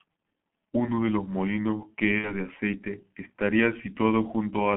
Uno de los molinos, que de aceite, estaría situado junto a